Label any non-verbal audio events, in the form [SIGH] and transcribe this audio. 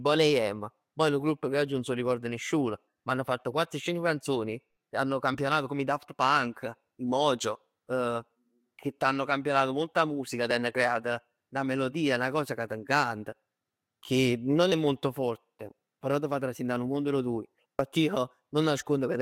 Boney M. Mo è nu grupp' ca oggi nun s' 'o ricord nisciun. Ma hanno fatt quatt cinc canzoni, hanno campionato, come i Daft Punk, i Modjo [HESITATION] che t'hann campionato molta musica, t'hann creat nà melodia, nà cos cà t' incant. Che non è molto forte, però t' fa trasì dint' 'a nu mond dò tuoj. Infatti io non nascondo cà